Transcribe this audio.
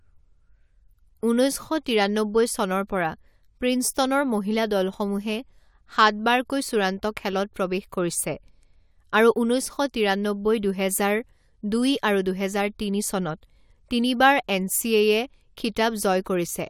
ঊনৈছ শ তিৰান্নব্বৈ চনৰ পৰা প্ৰিন্সটনৰ মহিলা দলসমূহে সাতবাৰকৈ চূড়ান্ত খেলত প্ৰৱেশ কৰিছে আৰু ঊনৈছ শ তিৰান্নব্বৈ দুহেজাৰ দুই আৰু দুহেজাৰ তিনি চনত তিনিবাৰ এনচিএয়ে খিতাপ জয় কৰিছে।